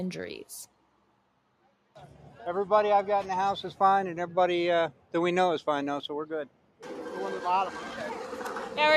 injuries. Everybody I've got in the house is fine, and everybody uh, that we know is fine now, so we're good. Yeah, we're